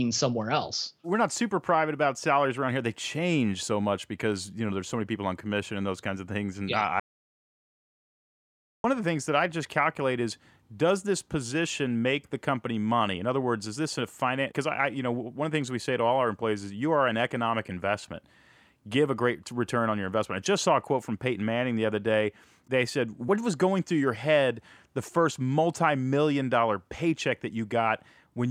somewhere else we're not super private about salaries around here they change so much because you know there's so many people on commission and those kinds of things and yeah. I, one of the things that i just calculate is does this position make the company money in other words is this a finance because I, I you know one of the things we say to all our employees is you are an economic investment give a great return on your investment. I just saw a quote from Peyton Manning the other day. They said, What was going through your head the first multi million dollar paycheck that you got when